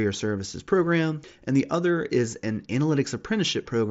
services program, and the other is an analytics apprenticeship program